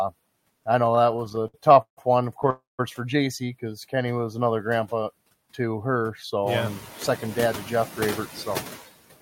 I know that was a tough one, of course, for JC because Kenny was another grandpa to her. So yeah. second dad to Jeff Gravert. So,